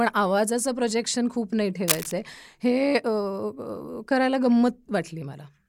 पण आवाजाचं प्रोजेक्शन खूप नाही ठेवायचं हे करायला गंमत वाटली मला